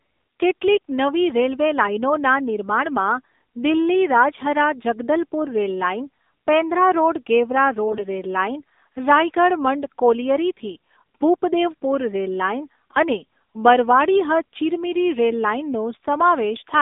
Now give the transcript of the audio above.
કેટલીક નવી રેલવે લાઇનોના નિર્માણમાં Delhi Rajhara Jagdalpur rail line, Pendra road Gevra road rail line, Raigarh Mand કોલીયરીથી ભૂપદેવપુર રેલ લાઇન અને બરવાડીહ ચિરમીરી રેલ લાઇનનો સમાવેશ